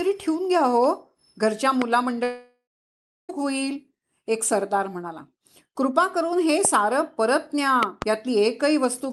ठेवून घ्या हो घरच्या मुलामंडळींना होईल एक सरदार म्हणाला कृपा करून हे सारं परत न्या यातली एकही वस्तू